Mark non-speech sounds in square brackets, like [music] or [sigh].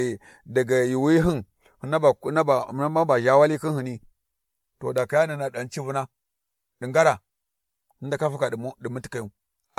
[unintelligible] ma ba zha wali khin hyini, to da kayani hyina gha civina ɗi ngarra, hyin ndaka faka ɗi mutikayu,